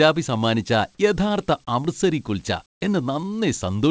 സമ്മാനിച്ച യഥാർത്ഥ അമൃത്സരി കുൽച്ച എന്നെ നന്നെ